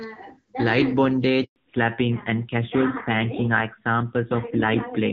Light bondage, slapping, and casual spanking are examples of light play.